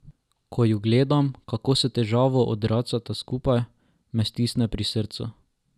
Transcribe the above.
Ko ju gledam, kako s težavo odracata skupaj, me stisne pri srcu.